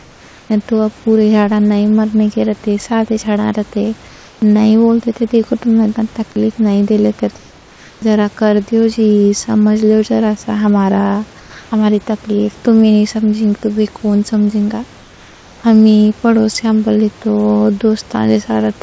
ایسا تو پورے جھاڑاں نہیں مرنے کے رتے، ساتھ چھڑاں رتے نہیں بولتے تھی، تکلیف نہیں دے لیتے۔ جرہ کر دیو جی، سمجھ لیو جرہ سا ہمارا، ہماری تکلیف۔ تمہیں نہیں سمجھیں، تمہیں کون سمجھیں گا؟ ہمیں پڑوسی، ہم پلی تو دوستان جی سا رتے،